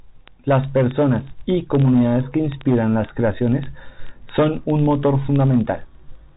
Las personas y comunidades que inspiran las creaciones son un motor fundamental.